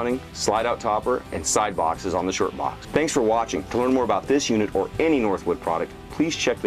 awning, slide out topper, and side boxes on the short box. Thanks for watching. To learn more about this unit or any Northwood product, please check the